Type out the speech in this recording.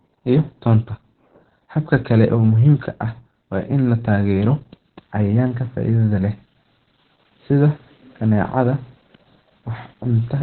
iyo tonta habka kale oo muhiimka ah wain la tagero cayayanka faidhaada leh sitha kanecaada maxee cunta